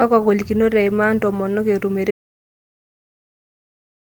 Kakwa golikinoto eimaa ntomonok etum eretoto